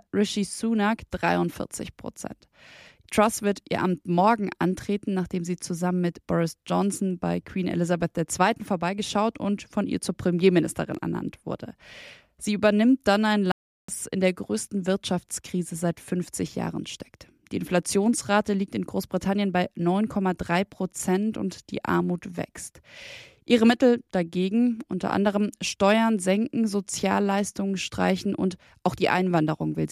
Rishi Sunak 43 Prozent. Truss wird ihr Amt morgen antreten, nachdem sie zusammen mit Boris Johnson bei Queen Elizabeth II. vorbeigeschaut und von ihr zur Premierministerin ernannt wurde. Sie übernimmt dann ein das in der größten Wirtschaftskrise seit 50 Jahren steckt. Die Inflationsrate liegt in Großbritannien bei 9,3 Prozent und die Armut wächst. Ihre Mittel dagegen, unter anderem Steuern senken, Sozialleistungen streichen und auch die Einwanderung will